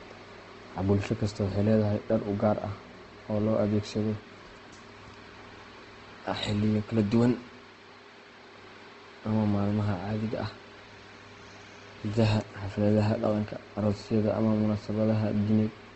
Bulsho kasta waxay leedahay dhar u gaar ah oo loo adeegsado xilliyo kala duwan, sida maalmaha caadiga ah, ciidaha, xafladaha dhaqanka, aroosyada, ama munaasabadaha